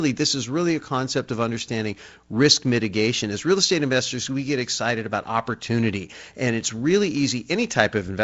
this is really a concept of understanding risk mitigation. As real estate investors, we get excited about opportunity. And it's really easy, any type of